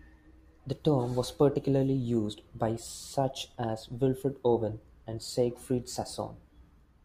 The term was particularly used by such as Wilfred Owen and Siegfried Sassoon.